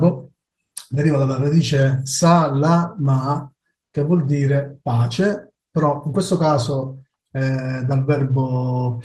arabo deriva dalla radice salama, che vuol dire pace, però in questo caso eh, dal verbo,